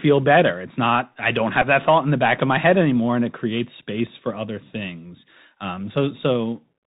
feel better. It's not, I don't have that thought in the back of my head anymore, and it creates space for other things. Um, so, so,